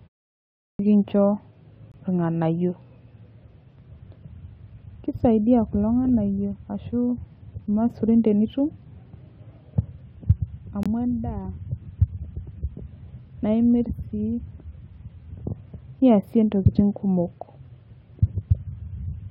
nikincho ilnganayio. kisaidia kulo nganayio, ashu ilamasurin tenitum, amu edaa naimiri sii niyasie ntokitin kumok.